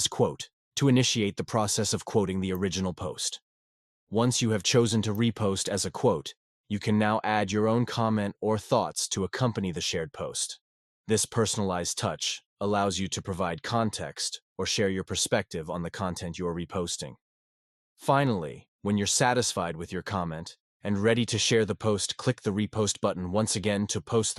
Quote to initiate the process of quoting the original post. Once you have chosen to repost as a quote, you can now add your own comment or thoughts to accompany the shared post. This personalized touch allows you to provide context or share your perspective on the content you are reposting. Finally, when you're satisfied with your comment, and ready to share the post, click the repost button once again to post